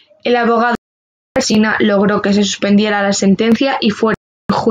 El abogado Alsina logró que se suspendiera la sentencia y fuera